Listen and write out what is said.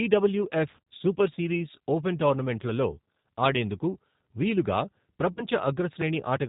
W F super series open టోర్నమెంట్లలో ఆడేందుకు వీలుగా ప్రపంచ అగ్రశ్రేణి